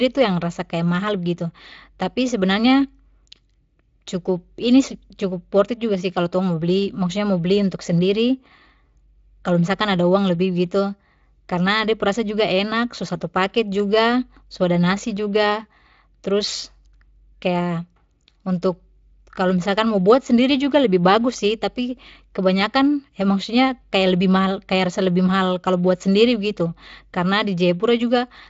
itu yang rasa kaya mahal begitu tapi sebenarnya cukup ini sih cukup worth it juga sih kalo tong mo beli maksudnya mo beli untuk sendiri kalo misalkan ada uang lebih begitu karna de pu rasa juga enak su satu paket juga su ada nasi juga trus kaya untuk kalo misalkan mo buat sendiri juga lebih bagus sih tapi kebanyakan eh maksudnya kaya lebih mahal kaya rasa lebih mahal kalo buat sendiri begitu karna di jayapura juga